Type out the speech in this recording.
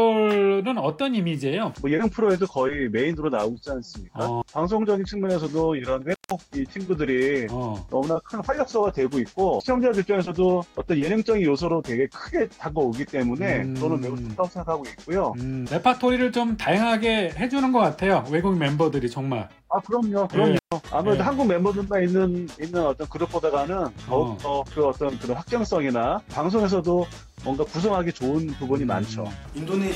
아이돌은 어떤 이미지예요? 뭐 예능 프로에도 거의 메인으로 나오지 않습니까? 어. 방송적인 측면에서도 이런 외국 이 친구들이 어. 너무나 큰 활력소가 되고 있고 시청자들 입장에서도 어떤 예능적인 요소로 되게 크게 다가오기 때문에 음. 저는 매우 좋다고 생각하고 있고요. 음. 레파토리를 좀 다양하게 해주는 것 같아요. 외국 멤버들이 정말. 아 그럼요, 그럼요. 예. 아무래도 예. 한국 멤버들만 있는 있는 어떤 그룹보다는 더욱 더그 어. 그 떤 그런 확장성이나 방송에서도 뭔가 구성하기 좋은 부분이 음. 많죠. 인도네시아